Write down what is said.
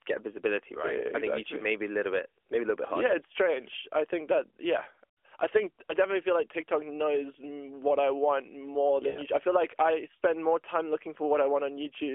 get visibility, right? Yeah, exactly. I think YouTube maybe a little bit, maybe a little bit harder. Yeah, it's strange. I think that yeah, I think definitely feel like TikTok knows what I want more than yeah. YouTube. I feel like I spend more time looking for what I want on YouTube,